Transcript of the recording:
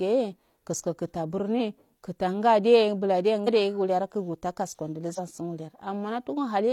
balge kurukaska burin katan gade baldiyan gade wuliyara lai guskanka sund waliya ammanatun wahalin